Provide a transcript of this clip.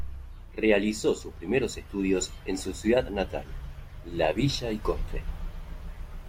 Realizó sus primeros estudios en su ciudad natal "La Villa y Corte".